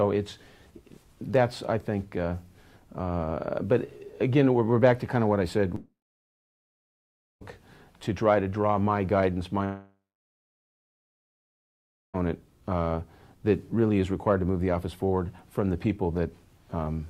it's that's I think, uh, but again, we're, we're back to kind of what I said look to try to draw my guidance, my component uh, that really is required to move the office forward from the people that um,